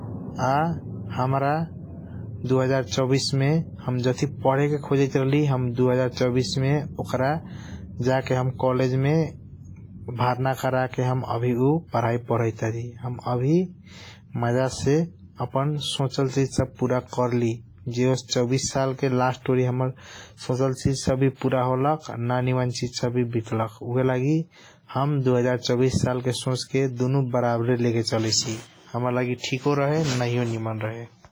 आ हाम्रा दु हजर चौबीस मे हम जातही पढे खोजाइट राहली हम दु हजर चौबीस मे ओकर जा के हम कॉलेज मे वरना करके अवि हम । हम आवी मज़ा से अपना सोचल चीज वी पूरा कर्ली ज होस चौबीस साल के लस्त ओरई हाम्रा सोचल चीज सब वी पूरा होलख आ ननिम्न चीज सब वी भीतल्ख । ऊहएलगी हम दु हजर चौबीस साल के सोच के दुनु बराबर लेके चलाईसी हाम्रा लागि थिकोओ रहे नहियों निमन रहे ।